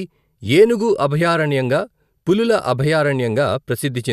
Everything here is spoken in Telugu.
ఏనుగు అభయారణ్యంగా, పులుల అభయారణ్యంగా ప్రసిద్ధి